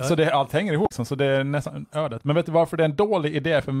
Så det, allt hänger ihop liksom, så det är nästan ödet. Men vet du varför det är en dålig idé för